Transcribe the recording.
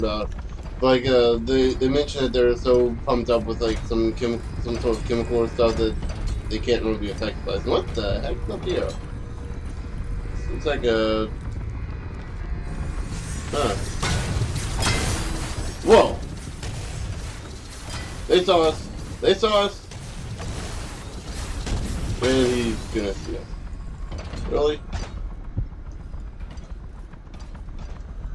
about it. Like uh, they they mentioned that they're so pumped up with like some chem some sort of chemical or stuff that they can't really be attacked by. what the heck? up here? Seems like a. Uh, huh. They saw us. They saw us. he gonna see us. Really?